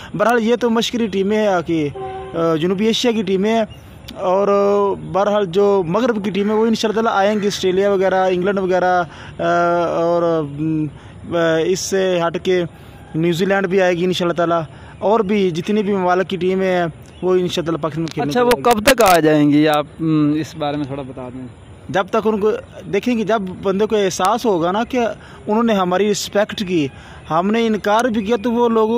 बहरहाल ये तो मशकरी टीमें हैं कि जनूबी एशिया की टीमें हैं और बहरहाल जो मगरब की टीमें वो इन शाला आएँगी ऑस्ट्रेलिया वगैरह इंग्लैंड वगैरह और इससे हट के न्यूजीलैंड भी आएगी इन ताला और भी जितनी भी ममालक की टीमें हैं वो इन शाला पाकिस्तान में अच्छा वो कब तक आ जाएंगी आप हम्म, इस बारे में थोड़ा बता दें जब तक उनको देखेंगे जब बंदे को एहसास होगा ना कि उन्होंने हमारी रिस्पेक्ट की हमने इनकार भी किया तो वो